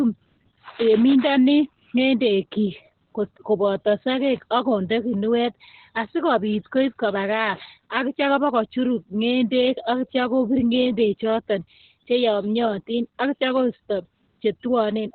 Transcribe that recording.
temindoni ngendekchik, kobotosogeek akonde ginuetAsikobiit koib koba gaa aityo ibakochuruk ngendek ak ityo kobir ngedechoton cheoyomyotin ak ityo koisto chetuonen